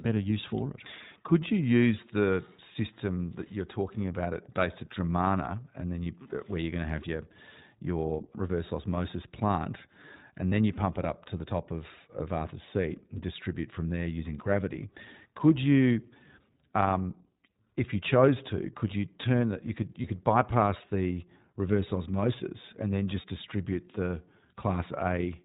better use for it. Could you use the system that you're talking about it based at Dromana and then you uh, where you're going to have your your reverse osmosis plant and then you pump it up to the top of, of Arthur's Seat and distribute from there using gravity. Could you um, if you chose to, could you turn that? You could you could bypass the reverse osmosis and then just distribute the class A